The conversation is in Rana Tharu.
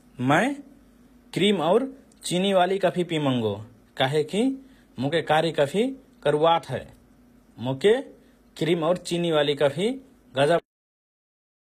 मए क्रिम और चिनी वाली कफि पिमङ्गो काहेकि मोके कारि कफि करुवात हए । मोके क्रिम और चिनी वाली कफि गजब